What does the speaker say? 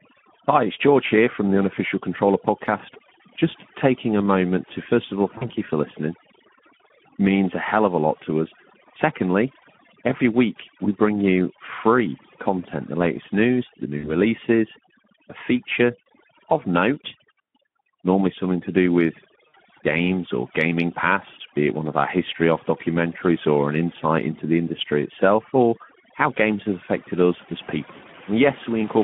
Hi, it's George here from the Unofficial Controller Podcast. Just taking a moment to, first of all, thank you for listening. It means a hell of a lot to us. Secondly, every week we bring you free content the latest news, the new releases, a feature of note, normally something to do with games or gaming past, be it one of our history of documentaries or an insight into the industry itself or how games have affected us as people. And yes, we